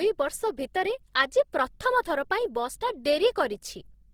ବର୍ଷ ଭିତରେ ଆଜି ପ୍ରଥମ ଥର ପାଇଁ ବସ୍‌ଟା ଡେରି କରିଛି!